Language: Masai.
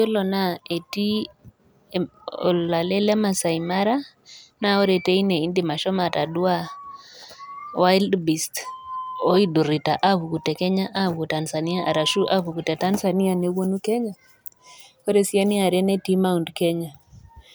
naa etii olale le Maasai mara, naa ore teine indim ashomo atadua Wildbeast oidirita te Kenya aapuo Tanzania, ashu aapuku te Tanzania nepuonu Kenya. Ore sii ene are netii Mt Kenya